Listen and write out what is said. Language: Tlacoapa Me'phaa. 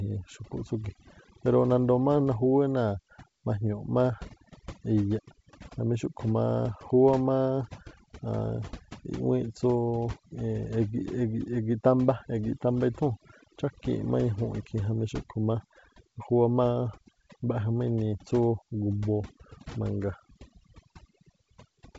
xkúꞌ tsúgi̱ꞌ pero nandoo má najúwé náa̱ majñu̱u̱ꞌ má iyaꞌ. Jamí xúꞌkhu máá júwá má i̱ꞌwíínꞌ tsúú e̱gi̱ꞌ-e̱gi̱ꞌ- e̱gi̱ꞌ- tamba e̱gi̱ꞌ tamba ithúu̱n chákii̱n má ñajúu̱n ikhii̱n jamí xúꞌkhu̱ má júwá máá mbaꞌja má inii tsú gu̱boo mangaa.